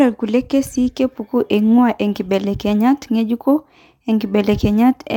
kulie kesii kepuku eing'ua inkibelekenyat ng'ejuko (inkibelekenyat